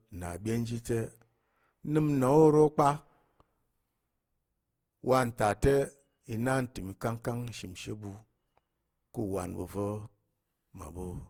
nna ɓyen ji te, nəm nna oro kpa. Wanta te i na ntəm ikangkang ki ishimshe ɓu va̱ mmaɓu